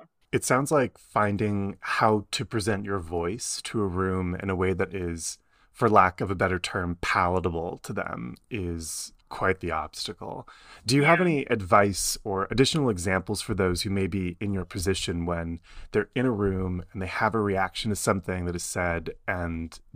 It sounds like finding how to present your voice to a room in a way that is for lack of a better term palatable to them is quite the obstacle. Do you yeah. have any advice or additional examples for those who may be in your position when they're in a room and they have a reaction to something that is said and